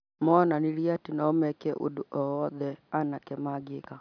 Monanirie atĩ no meke ũndũ o wothe anake mangĩka